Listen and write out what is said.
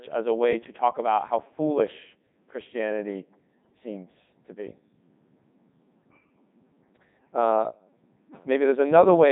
as a way to talk about how foolish Christianity seems to be. Uh, maybe there's another way